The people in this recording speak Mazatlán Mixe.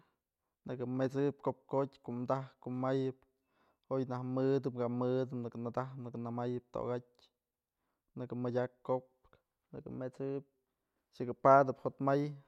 nëkë met'sëp kop kotyë kom taj kom mayëp oy naj mëdë ka mëdë nëkë në taj nëkë nëmayëp tokatyë nëkë madyakpë ko'opkë nëkë met'sëp nyeëkë padëp jotmay